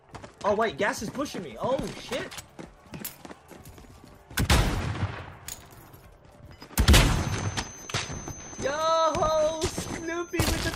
Oh wait, gas is pushing me. Oh shit. Yo, Snoopy with the